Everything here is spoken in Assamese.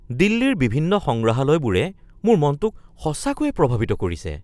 দিল্লীৰ বিভিন্ন সংগ্ৰহালয়বোৰে মোৰ মনটোক সঁচাকৈয়ে প্ৰভাৱিত কৰিছে।